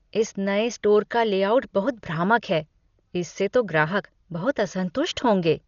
इस नए स्टोर का लेआउट बहुत भ्रामक है। इससे तो ग्राहक बहुत असंतुष्ट होंगे।